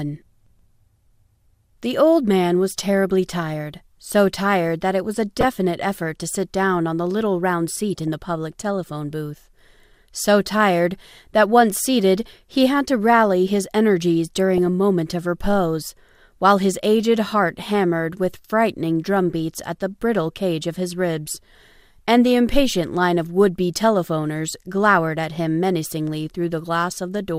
The old man was terribly tired, so tired that it was a definite effort to sit down on the little round seat in the public telephone booth. So tired that once seated, he had to rally his energies during a moment of repose while his aged heart hammered with frightening drumbeats at the brittle cage of his ribs, and the impatient line of would be telephoners glowered at him menacingly through the glass of the